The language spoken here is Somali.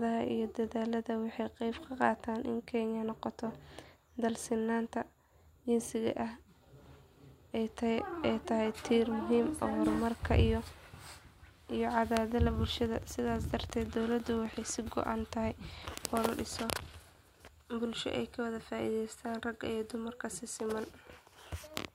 iyo dadaalladan waxay ka qayb qaataan in Kenya noqoto dal sinnaanta jinsiga ay tahay tiir muhiim u ah horumarka iyo cadaaladda bulshada. Sidaas darteed, dowladdu waxay ka go’an tahay in la dhiso bulsho ay ka wada faa’iidaystaan ragga iyo dumarka si siman.